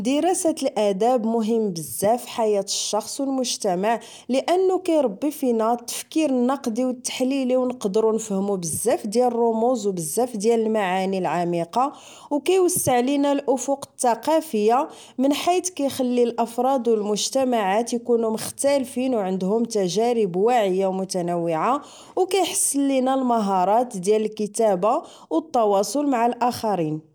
دراسة الاداب مهم بزاف فحياة الشخص و المجتمع لانه كيربي فينا التفكير النقدي و التحليلي و نقدرو نفهمو بزاف ديال الرموز و بزاف ديال المعاني العميقة و كيوسع لينا الافق التقافية من حيت كيخلي الافراد و المجتمعات اكونو مختلفين و عندهم تجارب واعية و متنوعة و كيحسن لينا المهارات ديال الكتابة و التواصل مع الاخرين